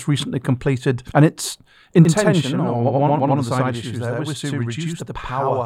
recently completed, and its intention, or one one of the side issues there, was to reduce the power